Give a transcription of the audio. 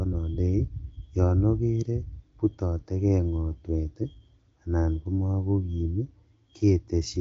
olei yon okere butotekee ngotwet ii anan koyon mokokim ii keteshi